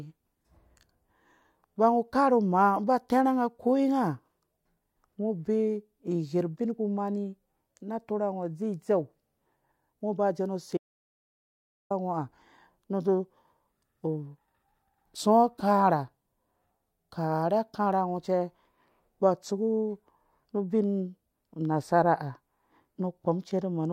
tɛrhiweba ngɔ karhu maa ngo. ba tɛrha nga akoi nga nga bee ijerh ubin ku mani na atorango ha adze idzau ngɔ ba wandzen nu sei ngɔ ha nu zi tsu a kaha kerhe akarhangɔ cɛ nu manu